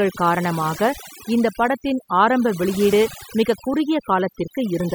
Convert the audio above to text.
காரணமாக இந்தப் படத்தின் ஆரம்ப வெளியீடு மிகக் குறுகிய காலத்திற்கு இருந்தது.